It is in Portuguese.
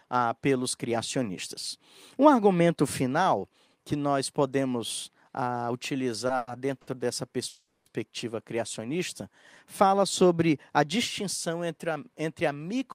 ah, pelos criacionistas. Um argumento final que nós podemos ah, utilizar dentro dessa perspectiva criacionista, fala sobre a distinção entre a, entre a